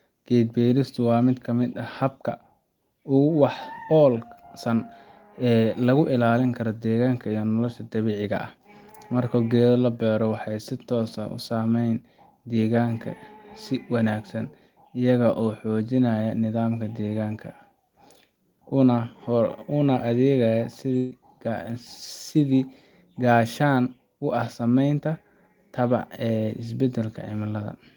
Gad barista wa mid kamad ah habka, ogu dolwakaran saan lagu ila linigaro daganka iyo, nolosha dawicka ah, marka gada laa bairo waxay sii toos ah usamayni daganka sii wagsan ayaka oo xojonaya nadaamka danganka, una agaya sidii gashan uu ah samanta tabac isbadalka cilimada,